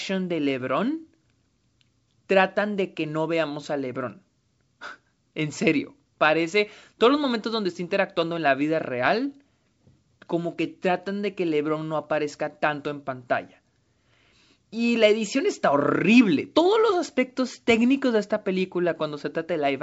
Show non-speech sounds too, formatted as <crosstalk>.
action de LeBron tratan de que no veamos a LeBron. <laughs> en serio, parece todos los momentos donde está interactuando en la vida real, como que tratan de que LeBron no aparezca tanto en pantalla. Y la edición está horrible. Todos los aspectos técnicos de esta película cuando se trata de live